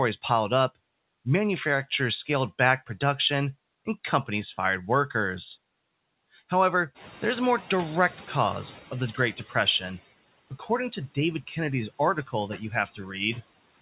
piled up, manufacturers scaled back production, and companies fired workers. However, there's a more direct cause of the Great Depression. According to David Kennedy's article that you have to read,